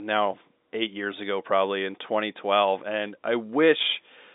now eight years ago, probably in 2012, and I wish,